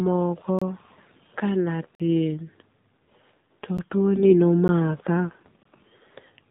moko kanatim to tuo ni nomaka.